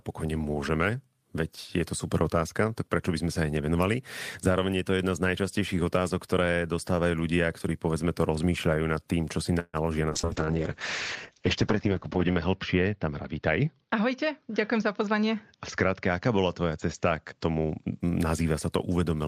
pokojne môžeme. Veď je to super otázka, tak prečo by sme sa jej nevenovali? Zároveň je to jedna z najčastejších otázok, ktoré dostávajú ľudia, ktorí povedzme to rozmýšľajú nad tým, čo si naložia na svoj tanier. Ešte predtým, ako pôjdeme hĺbšie, tam vítaj. Ahojte, ďakujem za pozvanie. V skratke, aká bola tvoja cesta k tomu, nazýva sa to uvedomelé